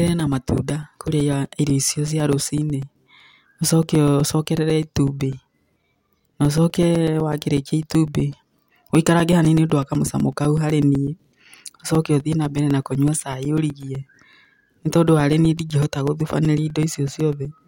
na matunda kũrĩa irio icio cia rũcinĩ, ucoke ucokerere itumbĩ na ucoke wakĩrĩkia itumbĩ ũikarange hanini nĩũndu wa kamũcamo kau harĩ niĩ, ucoke ũthiĩ na mbere kũnyua cai ũrigie. Nĩ tondũ harĩ niĩ ndingĩhota gũtubanĩria indo icio ciothe.